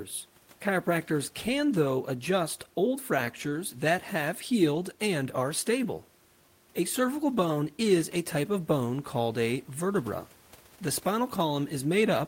Chiropractors can, though, adjust old fractures that have healed and are stable. A cervical bone is a type of bone called a vertebra. The spinal column is made up